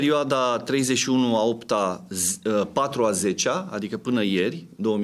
perioada 31 a 8 ă, -a, 4 a 10 -a, adică până ieri,